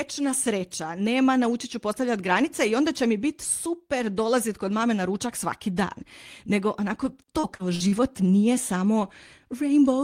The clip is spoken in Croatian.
Vječna sreća, nema, naučit ću postavljati granice i onda će mi biti super dolazit kod mame na ručak svaki dan. Nego onako to kao život nije samo rainbows